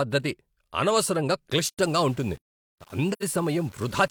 పద్ధతి అనవసరంగా క్లిష్టంగా ఉంటుంది, అందరి సమయం వృధా